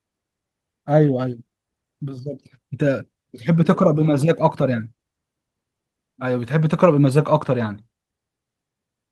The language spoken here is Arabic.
ايوه ايوه بالظبط انت بتحب تقرا بمزاج اكتر يعني ايوه بتحب تقرا بمزاج اكتر يعني